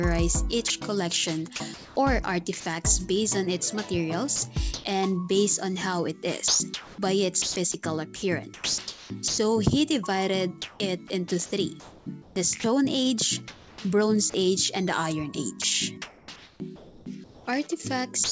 categorize each collection or artifacts based on its materials and based on how it is, by its physical appearance. So he divided it into three the Stone Age, Bronze Age, and the Iron Age. Artifacts